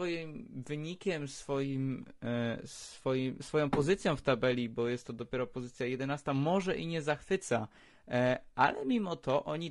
swoim wynikiem, swoim, swoim, swoją pozycją w tabeli, bo jest to dopiero pozycja 11, może i nie zachwyca, ale mimo to oni